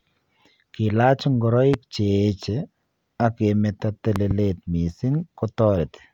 Kilaach ngoroik cheech ak kemeto telelet mising' kotoreti